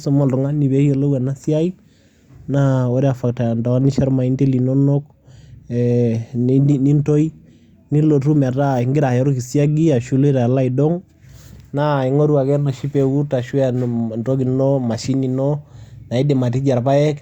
piisum oltung'ani peeyiolou ena siai naa ore intoanisha irmaindi linonok ee ni niintoi, nilotu metaa ing'ira ayaa orkisiagi ashu iloito alo aidong' naa ing'oru ake enoshi peut ashu entoki ino mashini ino naidim atija irpaek